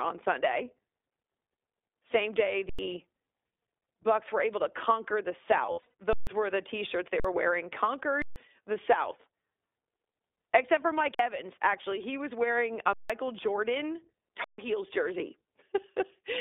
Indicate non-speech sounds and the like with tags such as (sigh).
on Sunday. Same day the Bucs were able to conquer the South. Those were the t-shirts they were wearing, conquered the South. Except for Mike Evans, actually. He was wearing a Michael Jordan Tar Heels jersey. (laughs)